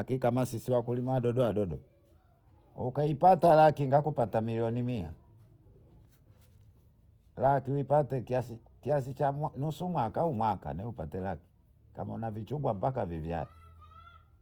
Aki kama sisi wakulima wadodowadodo ukaipata laki nakuoata milioni mia lakini upata kiasi nusu mwaka au mwaka ndio upate lakikama unavichubwa mbaka viviani